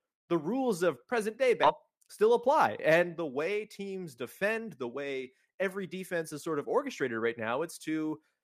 the rules of present day basketball still apply. And the way teams defend, the way every defense is sort of orchestrated right now, it's to,